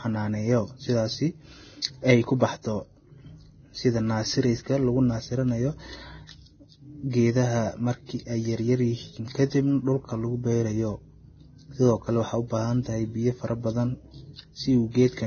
sidhasi ay kubaxdo sidhi nasiriska lugu nasirinayo gedaha marki yaryaryin kadibna dulka lugu berayo, sidho kalewaxay ubahin biyo fara badhan siyu gedkani